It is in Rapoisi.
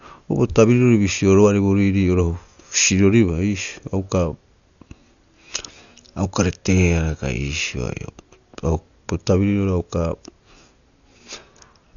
Bo tabirirori bisio roari bo riirii'oro siroribaa iisio a uka a uka reteehara kai iisio bo tabirirori a uka